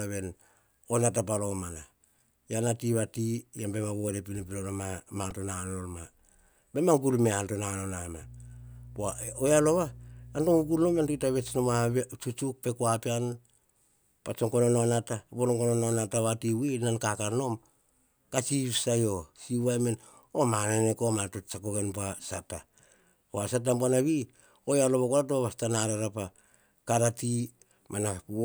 veni. O nate pa romana, ean e tivati, bam a vore pinopino a ma ar to nanao nor ma. Baim a gur me, ar to nanao nama. Povo oyia rova, ean to gugur, to kita vet nom, ar via, tsutsuk pe kua pean, pa tso gono nao o nata gono nao o nata vati vui nan kakar nom, ka siv sasa yo, o mana, ene komana to tsetseako enu a sata. A sata buanavi, oyia rova kora, to vava sata narara pa kar ati, mana